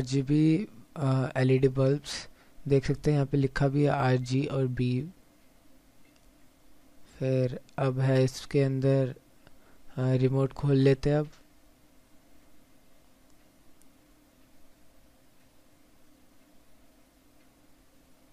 जी B L E D bulbs देख सकते हैं यहाँ पे लिखा भी है आर जी और बी फिर अब है इसके अंदर रिमोट खोल लेते हैं अब